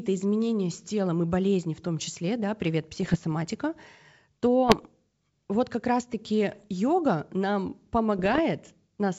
изменения с телом и болезни в том числе, да, привет, психосоматика, то вот как раз-таки йога нам помогает, нас